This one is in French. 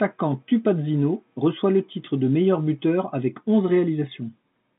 attaquant Tupãzinho reçoit le titre de meilleur buteur avec onze réalisations.